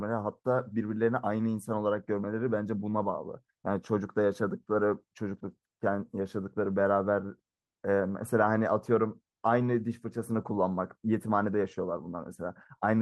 hatta birbirlerini aynı insan olarak görmeleri bence buna bağlı. Yani çocukta yaşadıkları, çocuklukken yaşadıkları beraber e, mesela hani atıyorum aynı diş fırçasını kullanmak, yetimhanede yaşıyorlar bunlar mesela. Aynı